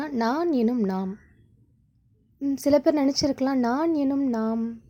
நான் எனும் நாம் சில பேர் நினச்சிருக்கலாம் நான் எனும் நாம்